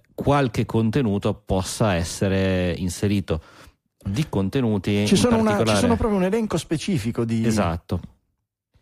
qualche contenuto possa essere inserito di contenuti. Ci, sono, una, ci sono proprio un elenco specifico di... Esatto